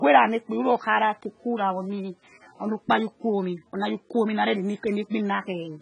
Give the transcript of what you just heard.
wehra nekpo iruror kharakpo ikura ami ukpayi ukuomi oni ayi ukuomi na̱ re reh eni emi nakhei